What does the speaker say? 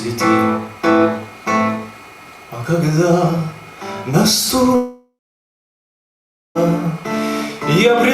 цветы. А когда наступит Я